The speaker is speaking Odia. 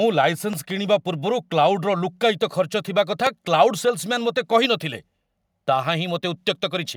ଲାଇସେନ୍ସ କିଣିବା ପୂର୍ବରୁ କ୍ଲାଉଡ୍ର ଲୁକ୍କାୟିତ ଖର୍ଚ୍ଚ ଥିବା କଥା କ୍ଲାଉଡ୍ ସେଲ୍ସମ୍ୟାନ ମୋତେ କହି ନଥିଲେ, ତାହାହିଁ ମୋତେ ଉତ୍ତ୍ୟକ୍ତ କରିଛି।